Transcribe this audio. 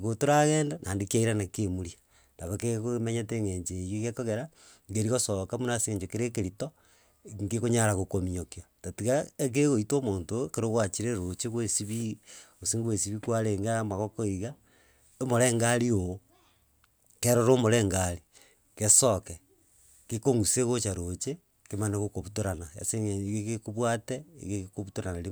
igo toragenda naende kiarana kiemuruia nabo kegomenyete engencho eywo gekogera, nkeri gosoka buna ase engencho kere ekerito, ngekonyara gokominyokia otatiga egegoita omonto ekero gwachire roche bwesibie gose goesibia kwarenge amagoko iga, omorenga ario ooo kerore omorengari, gesoke gekong'use gocha roche kemana gokobutorana ase eng'e egegekobwate ege gekobutorana